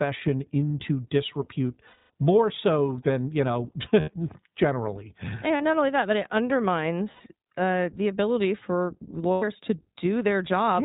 profession into disrepute more so than you know generally. And not only that, but it undermines uh, the ability for lawyers to do their jobs